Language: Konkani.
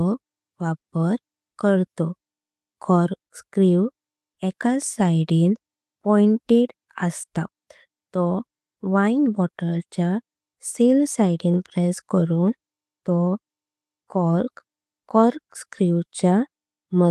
वापर करतों। कॉर्कस्क्रू एक सिडेन पॉइंटेड असता तो वाइन बॉटल च्य। सील सिडेन प्रेस करुन तो कॉर्क कॉर्कस्क्रू च्य